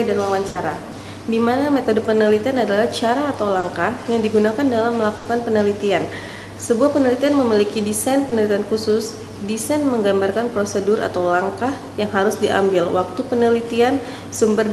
dan wawancara. Di mana metode penelitian adalah cara atau langkah yang digunakan dalam melakukan penelitian. Sebuah penelitian memiliki desain penelitian khusus. Desain menggambarkan prosedur atau langkah yang harus diambil, waktu penelitian, sumber